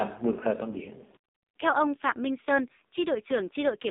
tâm vươn khơi bám biển. Theo ông Phạm Minh Sơn, chi đội trưởng chi đội kiểm